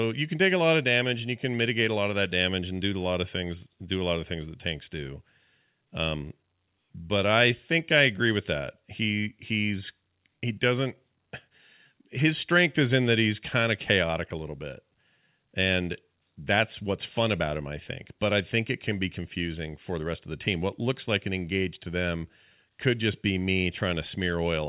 you can take a lot of damage and you can mitigate a lot of that damage and do a lot of things do a lot of things that tanks do. Um, but I think I agree with that. He he's he doesn't his strength is in that he's kind of chaotic a little bit. And that's what's fun about him, I think. But I think it can be confusing for the rest of the team. What looks like an engage to them could just be me trying to smear oil